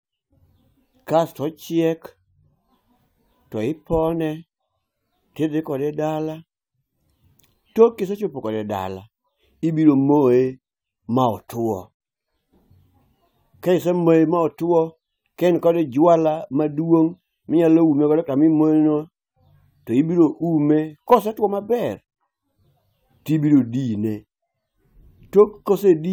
kasto ochiek to ipone kidhi kode dala. Tok kisechopo kode dala tibiro moye ma otwo . Ka isemoye ma otwo kaen kod jwala maduong minyalo ume godo kama omoye no to ibiro ume kosetwo maber tibro dine. Tok kosedine